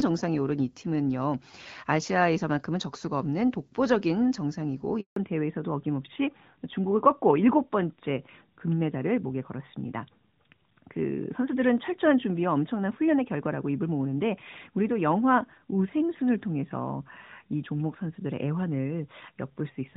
정상에 오른 이 팀은요. 아시아에서만큼은 적수가 없는 독보적인 정상이고 이번 대회에서도 어김없이 중국을 꺾고 7번째 금메달을 목에 걸었습니다. 그 선수들은 철저한 준비와 엄청난 훈련의 결과라고 입을 모으는데 우리도 영화 우생순을 통해서 이 종목 선수들의 애환을 엿볼 수